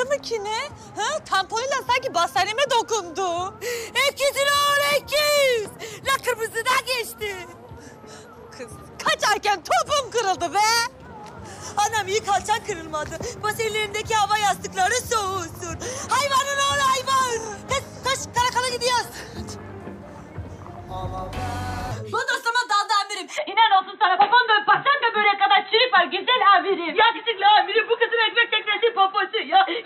mı ki ne? Ha? Tamponuyla sanki basenime dokundu. Ekizin ağır ekiz. La kırmızı da geçti. Kız kaçarken topum kırıldı be. Anam iyi kalçan kırılmadı. Basenlerindeki hava yastıkları soğusun. Hayvanın oğlu hayvan. Kes, koş karakola gidiyoruz. Bu dostuma daldı amirim. İnan olsun sana babam da paçan da böreğe kadar çürük var güzel amirim. Yakışıklı amirim